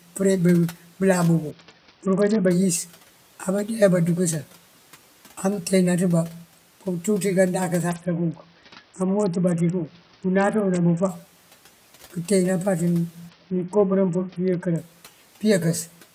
përe pun bëláab bun. Urunkanjá payíis ambandee aparukësa amënteenaţ bá pënţu ţí kandakësasa kunk. Á mëwët bá ţí kun, unáţoo ţí bëfa kënteen nampaţ ní këmbërin pël pëyënkës,